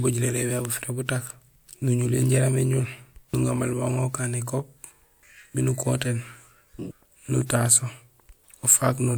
ubajul érééb yara bufira butak, nuñul yo jaraam éñul, nuŋa maal mamu ukaan nékop miin ukotéén, nutaso, ufaak nuréém